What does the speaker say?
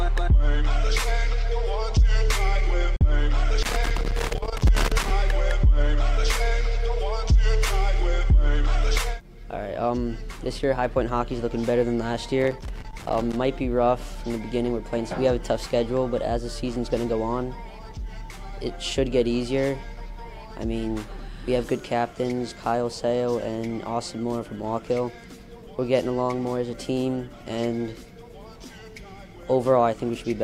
All right, um, this year High Point Hockey is looking better than last year. Um, might be rough from the beginning. We're playing, we have a tough schedule, but as the season's going to go on, it should get easier. I mean, we have good captains, Kyle Sayo and Austin Moore from Wallkill. We're getting along more as a team, and overall, I think we should be better